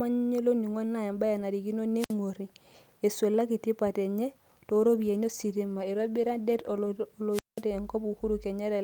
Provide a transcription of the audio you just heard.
olkitamanyunye loning'o naa ebae narikino niengori, eisulaki tipate enye tooropiyiani ositima, eitobira det oloitore enkop Uhuru kenyatta